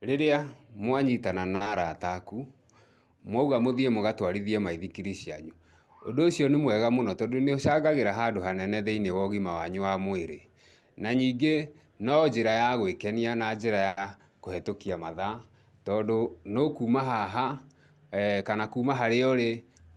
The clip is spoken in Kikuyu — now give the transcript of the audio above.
Rĩrĩa mwanyitana na arata aku, mwauga mũthiĩ mũgatwarithie maithikiri cianyu, ũndũ ũcio nĩ mwega mũno tondũ nĩ ũcangagĩra handũ hanene thĩinĩ wa ũgima wanyu wa mwĩrĩ. Na ningĩ no njĩra ya gwĩkenia na njĩra ya kũhetukia mathaa tondũ nĩ ũkuuma haha kana kuuma harĩa ũrĩ,